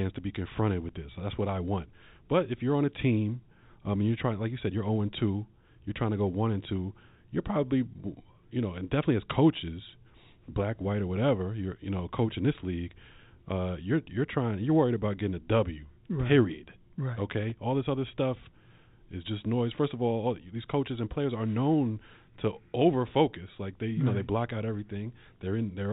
to be confronted with this. That's what I want. But if you're on a team, um, and you're trying, like you said, you're 0 2, you're trying to go 1 and 2, you're probably, you know, and definitely as coaches, black, white, or whatever, you're, you know, coach in this league, uh, you're, you're trying, you're worried about getting a W, right. period. Right. Okay. All this other stuff is just noise. First of all, all these coaches and players are known to over focus. Like they, you know, they block out everything. They're in they're